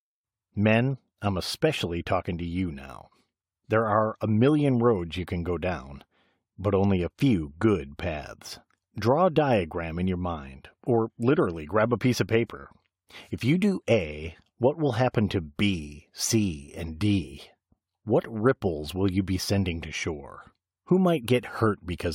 Men, I'm especially talking to you now. There are a million roads you can go down, but only a few good paths. Draw a diagram in your mind, or literally grab a piece of paper. If you do A, what will happen to B, C, and D? What ripples will you be sending to shore? Who might get hurt because